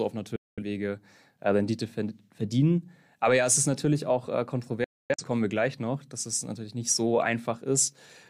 auf natürlichem Wege äh, Rendite verdienen. Aber ja, es ist natürlich auch äh, kontrovers, dazu kommen wir gleich noch, dass es natürlich nicht so einfach ist.